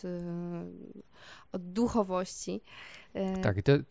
y, od duchowości. E, tak, to, to